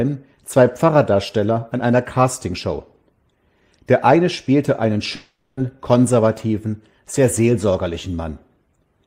zwei Pfarrerdarsteller an einer Castingshow. Der eine spielte einen schüchternen, konservativen, sehr seelsorgerlichen Mann.